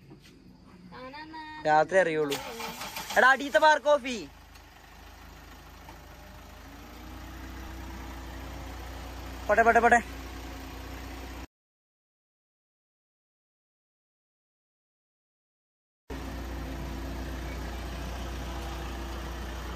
രാത്രി അറിയുള്ളൂ എടാ അടിയത്തെ പാർ കോഫി പോട്ടെ പോട്ടെ പോട്ടെ